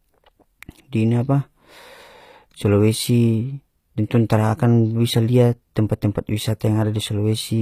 ini apa sulawesi deng tong tara akan bisa lia tempat-tempat wisata yang ada di sulawesi